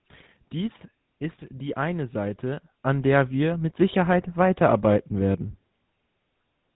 Dies ist die eine Seite, an der wir mit Sicherheit weiterarbeiten werden.